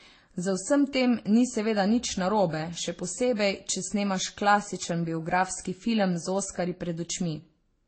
Z vsem tem ni seveda nič narobe, še posebej, če snemaš klasičen biografski film z oskarji pred očmi.